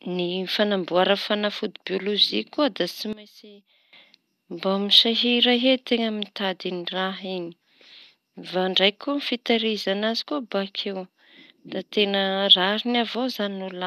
ny fanamboara fanafody bioloziky koa da tsy maintsy mbô misahira e teña mitalia iñy raha iñy. Vao ndraiky koa fitahirizana azy koa bakeo da teña rariñy avao izañy no